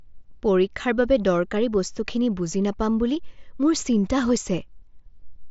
পৰীক্ষাৰ বাবে দৰকাৰী বস্তুখিনি বুজি নাপাম বুলি মোৰ চিন্তা হৈছে।